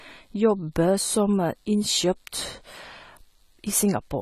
Jobbe som innkjøpt i Singapore.